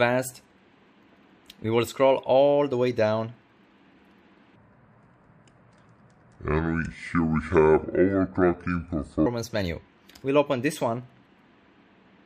advanced we will scroll all the way down and we here we have overclocking performance menu we'll open this one